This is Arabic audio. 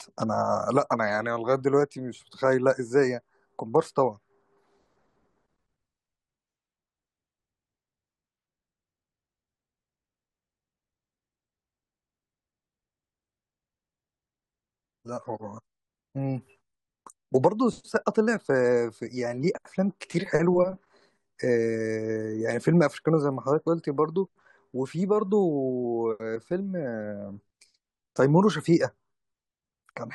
انا لا انا يعني لغاية دلوقتي مش متخيل لا ازاي يعني كومبارس طبعا لا هو مم. وبرضه السقا طلع في, في يعني ليه افلام كتير حلوة آه، يعني فيلم افريكانو زي ما حضرتك قلتي برضو وفي برضو آه، فيلم آه، تيمور وشفيقة كان